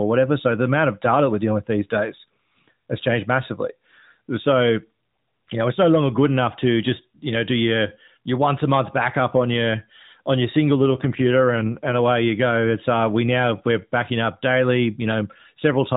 or whatever. So the amount of data we're dealing with these days has changed massively. So you know, it's no longer good enough to just you know do your your once a month backup on your on your single little computer and and away you go. It's uh, we now we're backing up daily. You know, several